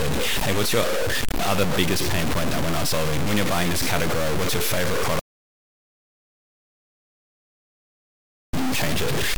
Hey, what's your other biggest pain point that we're not solving? When you're buying this category, what's your favorite product you change it?